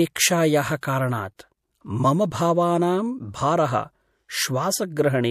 अपेक्षायाः कारणात् मम भावानां भारः श्वासग्रहणे